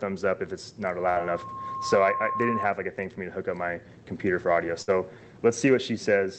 thumbs up if it's not loud enough. So I, I, they didn't have like a thing for me to hook up my computer for audio. So let's see what she says